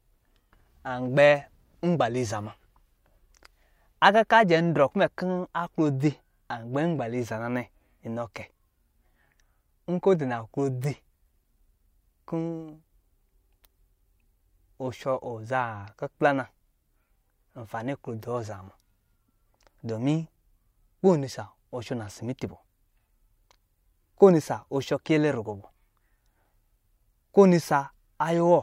angbe nagba liza ma aqa kɔ anjɛ drɔ kɔ aklodzi angba ngbaliza nanɛ nkɔ ɔdu na klodzi kɔ ɔza ku kpla na nfani domi kowinsa wɔ sɔ lasibiti bɔ konin sa wɔ sɔ kiyɛlɛ ruyɔbɔ konisa ayɛwɔ